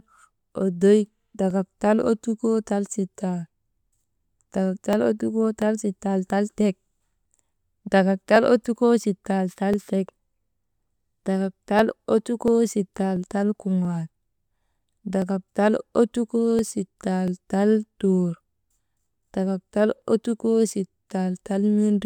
oddoy, dakak tal ottukoo tal sittal, dakak tal ottukoo sittal tal tek, dakak tal ottukoo sittal tal tek, dakak tal ottukoo sittal tal kuŋaal, dakak tal ottukoo sittal tal tuur, dakak tal ottukoo sittal tal mendrii,